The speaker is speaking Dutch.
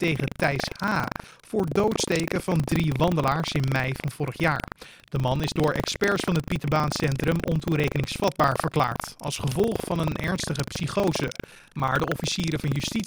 tegen Thijs H. voor doodsteken van drie wandelaars in mei van vorig jaar. De man is door experts van het Pieterbaancentrum ontoerekeningsvatbaar verklaard als gevolg van een ernstige psychose. Maar de officieren van justitie